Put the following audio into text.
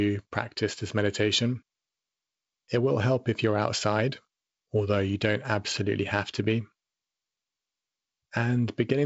practice this meditation. It will help if you're outside, although you don't absolutely have to be. And beginning